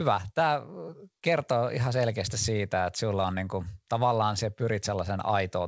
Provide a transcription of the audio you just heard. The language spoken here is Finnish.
Hyvä. Tämä kertoo ihan selkeästi siitä, että sulla on niin kuin tavallaan se pyrit sellaisen aitouteen